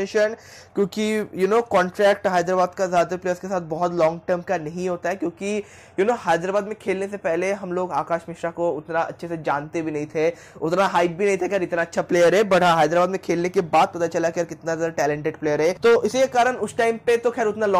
extension क्योंकि you know contract Hyderabad का ज़्यादातर प्लेयर्स के साथ बहुत लॉन्ग टर्म का नहीं होता है क्योंकि यू नो हैदराबाद में खेलने से पहले हम लोग आकाश मिश्रा को उतना अच्छे से जानते भी नहीं थे उतना हाइप भी नहीं था कि इतना अच्छा प्लेयर है बट हाँ हैदराबाद में खेलने के बाद पता चला कि कितना ज़्यादा टैलेंटेड प्लेयर है तो इसी कारण उस टाइम पे तो खैर उतना